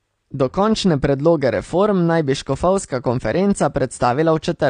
Dokončne predloge reform naj bi škofovska konferenca predstavila v